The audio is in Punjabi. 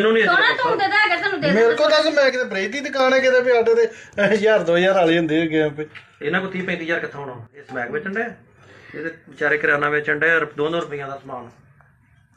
ਮੈਨੂੰ ਨਹੀਂ ਸੋਨਾ ਤੁਹਾਨੂੰ ਦੇ ਹੈਗਾ ਤੁਹਾਨੂੰ ਦੇ ਮੇਰੇ ਕੋਲ ਦੱਸ ਮੈਂ ਕਿਤੇ ਬ੍ਰੇਕ ਦੀ ਦੁਕਾਨ ਹੈ ਕਿਤੇ ਵੀ ਆਟੋ ਦੇ 1000 2000 ਵਾਲੇ ਹੁੰਦੇ ਗੇਮ ਤੇ ਇਹਨਾਂ ਕੋ 30 35000 ਕਿੱਥੋਂ ਆਉਣਾ ਇਸ ਮੈਗ ਵੇਚਣ ਦੇ ਇਹਦੇ ਵਿਚਾਰੇ ਕਿਰਾਨਾ ਵੇਚਣ ਦੇ 200 ਰੁਪਈਆ ਦਾ ਸਮਾਨ